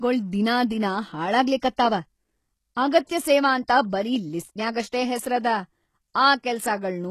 ದಿನಾದಿನಾ ಹಾಳಾಗ್ಲಿಕತ್ತಾವ, ಅಗತ್ಯ ಸೇವಾ ಅಂತ ಬರೀ ಲಿಸ್ಟ್‌ನ್ಯಾಗಷ್ಟೇ ಹೆಸ್ರದ, ಆ ಕೆಲ್ಸಾಗಳ್ನೂ